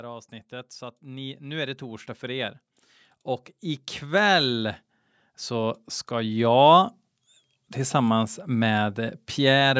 avsnittet så att ni, nu är det torsdag för er. Och ikväll så ska jag tillsammans med Pierre